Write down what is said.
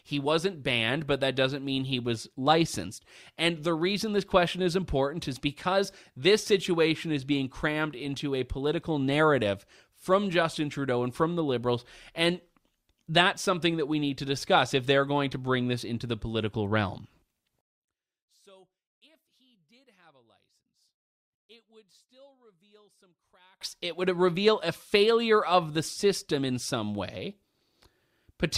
He wasn't banned, but that doesn't mean he was licensed. And the reason this question is important is because this situation is being crammed into a political narrative from Justin Trudeau and from the Liberals. And that's something that we need to discuss if they're going to bring this into the political realm. So, if he did have a license, it would still reveal some cracks. It would reveal a failure of the system in some way,